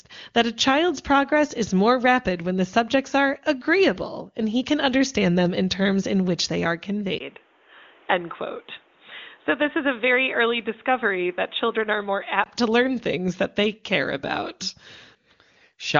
that a child's progress is more rapid when the subjects are agreeable and he can understand them in terms in which they are conveyed. End quote. So, this is a very early discovery that children are more apt to learn things that they care about.